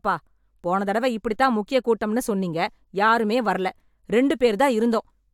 போன தடவ இப்படித் தான் முக்கிய கூட்டம்னு சொன்னீங்க, யாருமே வர்ல, ரெண்டு பேர் தான் இருந்தோம்.